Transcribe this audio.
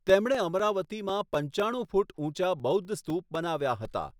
તેમણે અમરાવતીમાં પંચાણું ફૂટ ઊંચા બૌદ્ધ સ્તૂપ બનાવ્યા હતા.